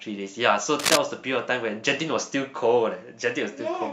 three days ya so that was the period of time when Genting was still cold leh Genting was still cold